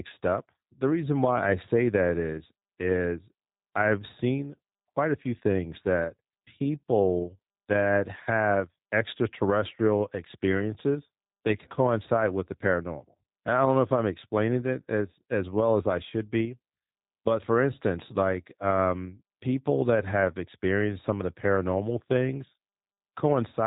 up. The reason why I say that is is I've seen quite a few things that people that have extraterrestrial experiences they coincide with the paranormal. And I don't know if I'm explaining it as as well as I should be, but for instance, like um, people that have experienced some of the paranormal things coincided